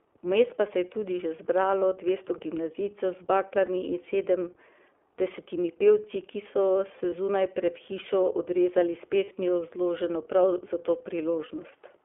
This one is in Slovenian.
Vmes pa se je tudi že zbralo dvesto gimnazijcev z baklami in sedemdesetimi pevci, ki so se zunaj pred hišo odrezali s pesmijo zloženo prav za to priložnost.